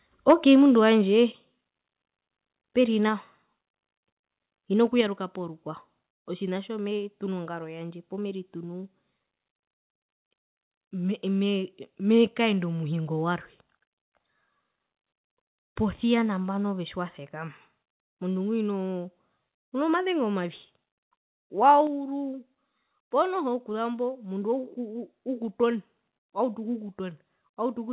mundu wandje peri nawa hina kuyarukapo rukwao otjina tjo metuunu ongaro yandje poo meritunu mekaenda omuhingo warwe posia nambano ove tjiwasekama omundu ngwi unoo unomazenge omavi wauru poo noho okuzambo oo omundu ukutona wautu okukutona wautu